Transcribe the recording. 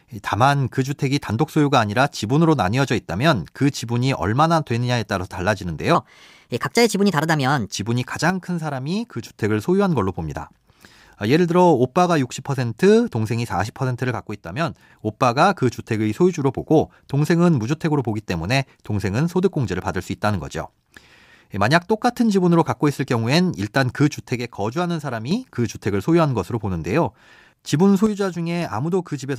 다만 그 주택이 단독 소유가 아니라 지분으로 나뉘어져 있다면 그 지분이 얼마나 되느냐에 따라서 달라지는데요. 예, 각자의 지분이 다르다면 지분이 가장 큰 사람이 그 주택을 소유한 걸로 봅니다. 아, 예를 들어 오빠가 60%, 동생이 40%를 갖고 있다면 오빠가 그 주택의 소유주로 보고 동생은 무주택으로 보기 때문에 동생은 소득공제를 받을 수 있다는 거죠. 예, 만약 똑같은 지분으로 갖고 있을 경우엔 일단 그 주택에 거주하는 사람이 그 주택을 소유한 것으로 보는데요. 지분 소유자 중에 아무도 그 집에서